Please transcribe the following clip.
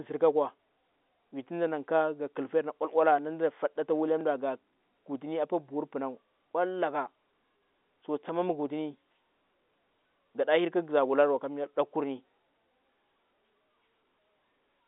ndzurku akwa vit. Mdana ka khilfa akwa natu mdana fatini ata wuliyan mda, ga wufini apa buhur pinau tsama mighu wutini gaɗahir kahza wularwa. Kumyar mbdakhkurni